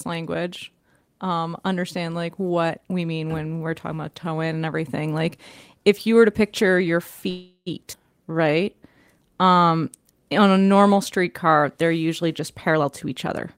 language um, understand like what we mean when we're talking about toe in and everything. Like, if you were to picture your feet, right? Um, on a normal street car, they're usually just parallel to each other.